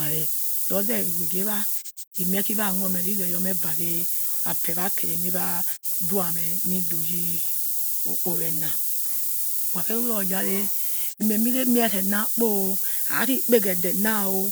mara roze iwegie we imie wa wormior rire you me vare afe wakere mi waduo meh nidu yi oni wena who khakhe ruror yare ememire mie rena kpo o ari kpegede na